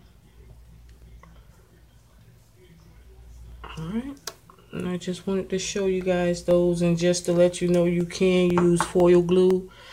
all right and I just wanted to show you guys those and just to let you know you can use foil glue.